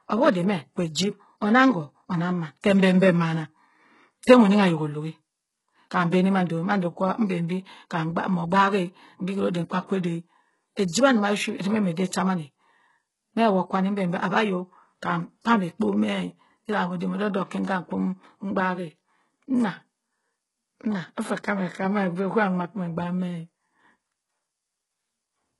afo odeme kwi usip onungho onangh mann kebi mbembe manah temo no ayok oluwo kam mbeni mando man mando kwo mbembi kan gbaak eh obi horo oden kwa akwe ede esiwa nda ship etimeh ede chamane beh wo kwom bembo aba oyok pah me ekponmeh iyadim odok odok mgbaak eh nna nna efeh kameh ham ewo eho wa nwa kwom min mgbaak meeh.